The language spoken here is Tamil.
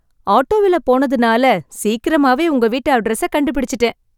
ஆட்டோவில் போனதுனால சீக்கிரமாவே உங்க வீட்டு அட்ரஸ் கண்டுபிடிச்சிட்டேன்.